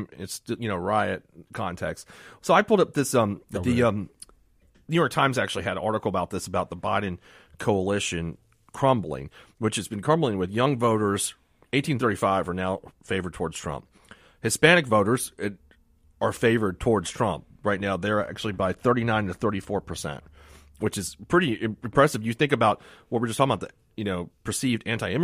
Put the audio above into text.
It's you know riot context. So I pulled up this um oh, the um New York Times actually had an article about this about the Biden coalition crumbling, which has been crumbling with young voters, 1835, are now favored towards Trump. Hispanic voters it, are favored towards Trump right now. They're actually by 39 to 34 percent, which is pretty impressive. You think about what we're just talking about the you know perceived anti-immigrant